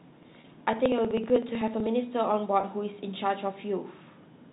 I think it will be good to have a minister on board who is in charge of youth